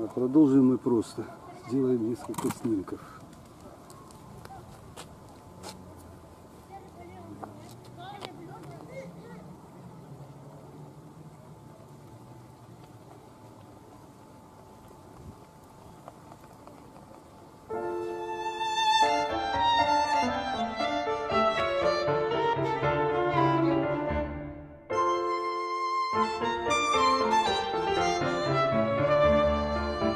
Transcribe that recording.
А продолжим мы просто. Сделаем несколько снимков.